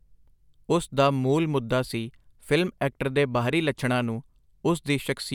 ਉਸ ਦਾ ਮੂਲ-ਮੁੱਦਾ ਸੀ, ਫਿਲਮ ਐਕਟਰ ਦੇ ਬਾਹਰੀ ਲੱਛਣਾਂ ਨੂੰ, ਉਸ ਦੀ ਸ਼ਖਸੀਅਤ